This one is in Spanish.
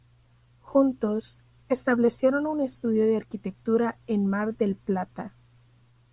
Juntos, establecieron un estudio de arquitectura en Mar del Plata.